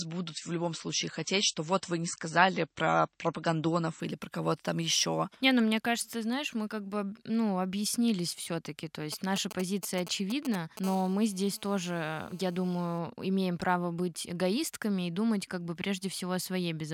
будут в любом случае хотеть, что вот вы вы не сказали про пропагандонов или про кого-то там еще. Не, ну мне кажется, знаешь, мы как бы, ну, объяснились все-таки. То есть наша позиция очевидна, но мы здесь тоже, я думаю, имеем право быть эгоистками и думать как бы прежде всего о своей